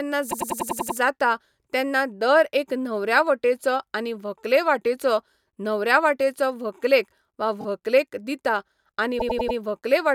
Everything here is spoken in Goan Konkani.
जेन्ना जाता तेन्ना दर एक न्हवऱ्या वाटेचो आनी व्हंकले वाटेचो न्हवऱ्या वाटेचो व्हंकलेक वा व्हंकलेक दिता आनी व्हंकले